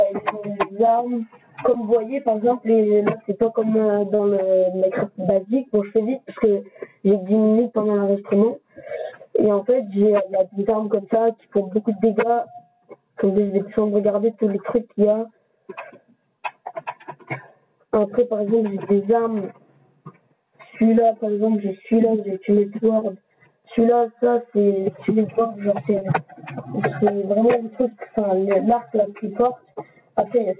utiliser les armes comme vous voyez, par exemple, et là, c'est pas comme euh, dans le Minecraft basique. Bon, je fais vite parce que j'ai que 10 minutes pendant l'enregistrement. Et en fait, j'ai euh, bah, des armes comme ça qui font beaucoup de dégâts. je vais descendre regarder tous les trucs qu'il y a. Après, par exemple, j'ai des armes. Celui-là, par exemple, j'ai celui-là, j'ai Tunnel Sword. Celui-là, ça, c'est Tunet Sword, genre, c'est vraiment le truc, enfin, l'arc la plus forte. Après, il y a